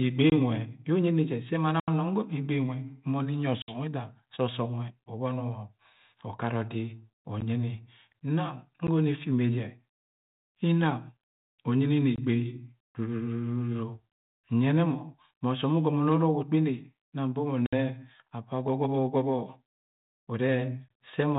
igbei nwẹ yẹ unyi ni jẹ sẹ ma nam nnọng ngọmọ igbei nwẹ unyi ọsọm wida sẹ ọsọm nwẹ ubọni ukad ọdi unyini. Nam ngọnọ Effime jẹ, inam unyini egbei dududuuu nyẹnẹ mọ ma ọsọm ugọmọni ọrọk ukoini nbo mọ apa gogobo, gogobo o! urẹ sẹ mọ